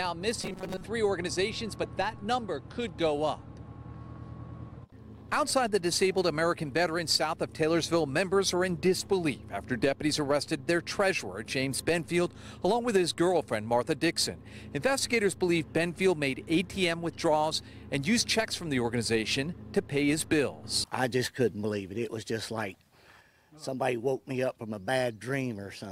now missing from the three organizations, but that number could go up. Outside the Disabled American Veterans south of Taylorsville, members are in disbelief after deputies arrested their treasurer, James Benfield, along with his girlfriend, Martha Dixon. Investigators believe Benfield made ATM withdrawals and used checks from the organization to pay his bills. I just couldn't believe it. It was just like somebody woke me up from a bad dream or